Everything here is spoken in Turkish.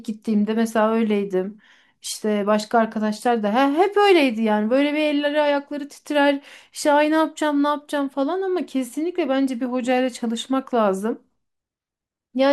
gittiğimde mesela öyleydim. İşte başka arkadaşlar da he, hep öyleydi yani. Böyle bir elleri ayakları titrer. İşte ay ne yapacağım ne yapacağım falan ama kesinlikle bence bir hocayla çalışmak lazım.